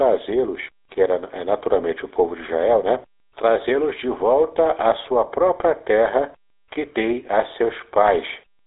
trazê-los, que era é, naturalmente o povo de Israel, né? Trazê-los de volta à sua própria terra que dei a seus pais.